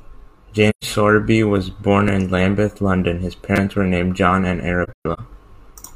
James Sowerby was born in Lambeth, London, his parents were named John and Arabella.